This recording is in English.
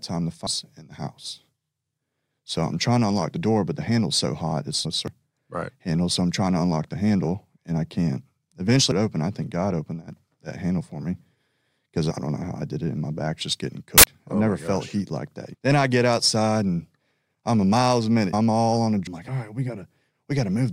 time, the fire was in the house. So I'm trying to unlock the door, but the handle's so hot, it's a circular right. handle. So I'm trying to unlock the handle, and I can't. Eventually, it open. I think God opened that, that handle for me because I don't know how I did it, and my back's just getting i oh never felt heat like that. Then I get outside and I'm a miles a minute. I'm all on I'm like, all right, we gotta we gotta move